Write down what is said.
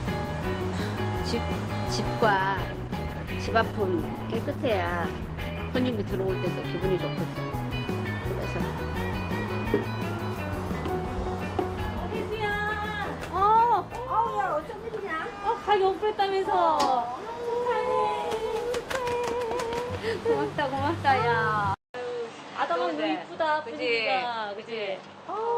어, 집, 집과 집 앞은 깨끗해야 손님이 들어올 때도 기분이 좋거든. 깜빡이 못 풀었다면서 축하해 고맙다 고맙다 야아담아너 이쁘다 분위기가 그지 아우